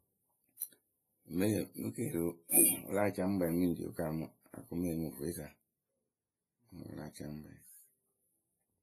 ŋme mɨ keeriwǝ wǝ láa ca mǝ kpɛɛ mɨ ŋ ri wɨ kaamɨ akʊmɛɛ mɨ vweyǝ sa ŋ wɨ wɨ láa ca mɨ kpɛɛ.